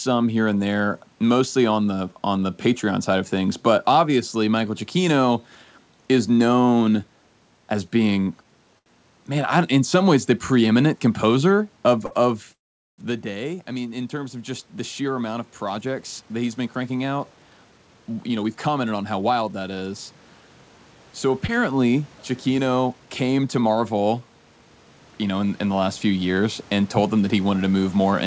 some here and there, mostly on the on the Patreon side of things. But obviously, Michael Giacchino is known as being, man, I, in some ways the preeminent composer of of the day. I mean, in terms of just the sheer amount of projects that he's been cranking out. You know, we've commented on how wild that is. So apparently, Giacchino came to Marvel, you know, in, in the last few years and told them that he wanted to move more